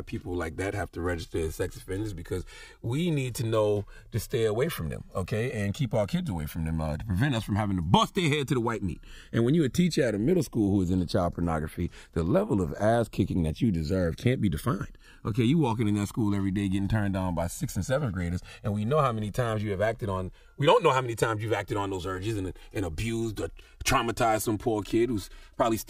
people like that have to register as sex offenders because we need to know to stay away from them, okay, and keep our kids away from them uh, to prevent us from having to bust their head to the white meat. And when you're a teacher at a middle school who is into child pornography, the level of ass kicking that you deserve can't be defined, okay? You walking in that school every day getting turned on by sixth and seventh graders, and we know how many times you have acted on. We don't know how many times you've acted on those urges and and abused or traumatize some poor kid who's probably still